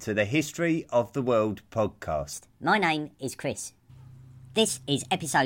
to the History of the World podcast. My name is Chris. This is episode